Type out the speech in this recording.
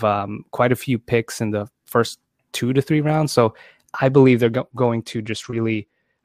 um, quite a few picks in the first two to three rounds. So I believe they're go- going to just really